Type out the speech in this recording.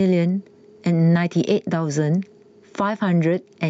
million and ninety eight thousand five hundred and